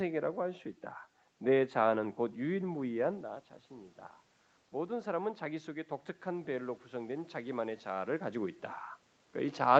세계라고 할 수 있다. 내 자아는 곧 유일무이한 나 자신이다. 모든 사람은 자기 속에 독특한 배열로 구성된 자기만의 자아를 가지고 있다. 그러니까 이